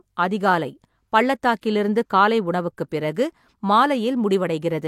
அதிகாலை, பள்ளத்தாக்கிலிருந்து காலை உணவுக்குப் பிறகு, மாலையில் முடிவடைகிறது.